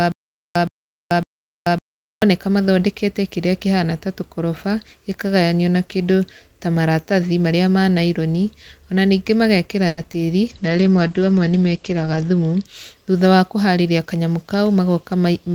Kũroneka mathondekete kĩrĩa kĩhana ta tũkoroba, gĩkagayanio na kĩndũ ta maratathi marĩa ma naironi, ona ningĩ magekĩra tĩri na rĩmwe andũ amwe nĩ mekĩraga thumu, thutha wa kũharĩria kanyamũ kau, magoka